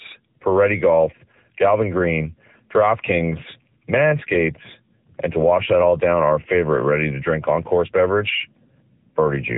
Piretti Golf, Galvin Green, DraftKings, Manscaped, and to wash that all down, our favorite ready to drink on course beverage, Birdie